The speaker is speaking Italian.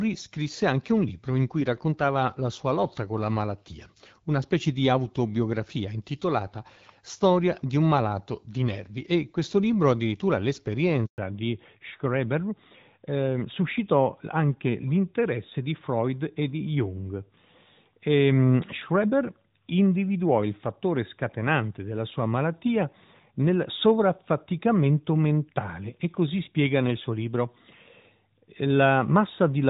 scrisse anche un libro in cui raccontava la sua lotta con la malattia, una specie di autobiografia intitolata Storia di un malato di nervi. E questo libro, addirittura l'esperienza di Schreber, eh, suscitò anche l'interesse di Freud e di Jung. Ehm, Schreber individuò il fattore scatenante della sua malattia nel sovraffaticamento mentale e così spiega nel suo libro la massa di